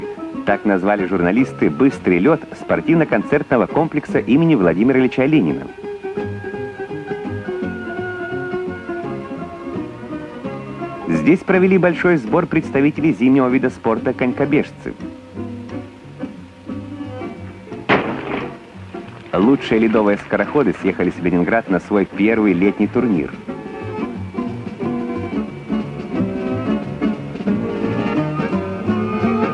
Так назвали журналисты «Быстрый лед» спортивно-концертного комплекса имени Владимира Ильича Ленина. Здесь провели большой сбор представителей зимнего вида спорта конькобежцы. Лучшие ледовые скороходы съехали с Ленинград на свой первый летний турнир –